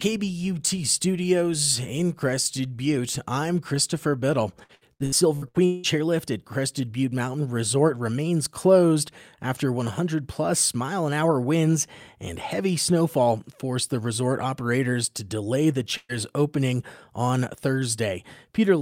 KBUT studios in Crested Butte, I'm Christopher Biddle. The Silver Queen chairlift at Crested Butte Mountain Resort remains closed after 100 plus mile an hour winds and heavy snowfall forced the resort operators to delay the chair's opening on Thursday. Peter